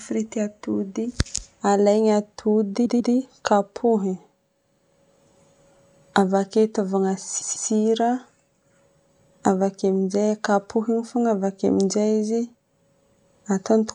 frity atody: alaigna atody. Kapohina. Avake ataovagna sira, avake aminjay kapohina fôgna, avake aminjay izy atoko